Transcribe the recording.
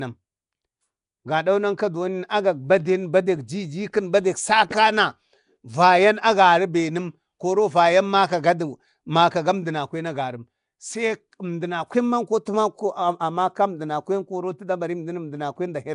ganam, gadau nanka duwan agak baden, dek badekjiji kan, badek sakana, vayan agari benam koro vayan maka gadu, makaga əmdanalkwen aga rəm, sai əmdənakwen manko a makan əndənakwen to atu da barichi əmdəna da